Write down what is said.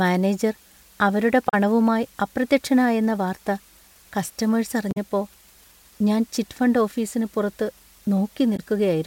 Manager അവരുടെ പണവുമായി അപ്രത്യക്ഷനായെന്ന വാർത്ത കസ്റ്റമേഴ്സ് അറിഞ്ഞപ്പോ ഞാൻ ചിറ്റ് ഫണ്ട് ഓഫീസിന് പുറത്ത് നോക്കിനിൽക്കുകയായിരുന്നു.